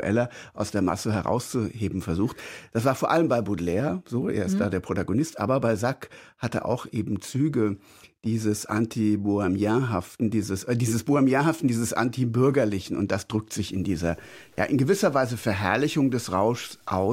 aus der Masse herauszuheben versucht. Das war vor allem bei Baudelaire, so, er ist mhm. da der Protagonist, aber bei Sack hatte auch eben Züge dieses Anti-Bohemianhaften, dieses, äh, dieses Bohemianhaften, dieses Anti-Bürgerlichen. Und das drückt sich in dieser, ja, in gewisser Weise Verherrlichung des Rauschs aus,